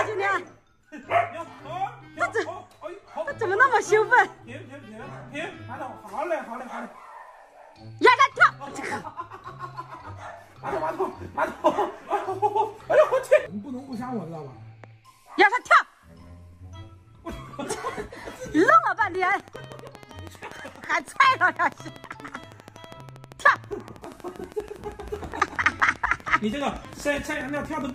今天。他怎他怎么那么兴奋？停停停停！马桶，好嘞好嘞好嘞。让他跳，马桶马桶马桶，哎呦我去！你不能不杀我知道吧？让他跳，我操！愣了半天，还踹了两下，跳。你这个山山羊下跳的